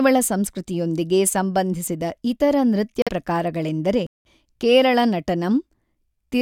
ಸಂಸ್ಕೃತಿಯೊಂದಿಗೆ ಸಂಬಂಧಿಸಿದ ಇತರ ನೃತ್ಯ ಪ್ರಕಾರಗಳೆಂದರೆ ಕೇರಳ ನಟನಂ,